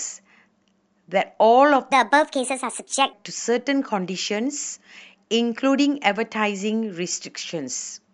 that all of the above cases are subject to certain conditions including advertising restrictions